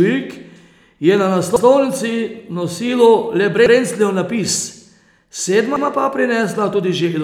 številk je na naslovnici nosilo le Brencljev napis, sedma pa je prinesla tudi že